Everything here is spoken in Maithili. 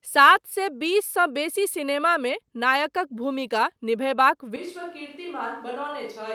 सात सए बीस सँ बेसी सिनेमामे नायकक भूमिका निभयबाक विश्व कीर्तिमान बनौने छथि।